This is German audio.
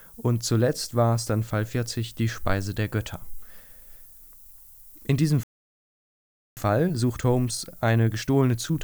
und zuletzt war es dann Fall 40 die Speise der Götter. In diesem Fall sucht Holmes eine gestohlene Zutat